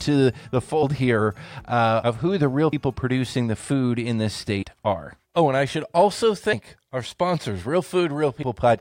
the fold here uh, of who the real people producing the food in this state are. Oh, and I should also thank our sponsors, Real Food, Real People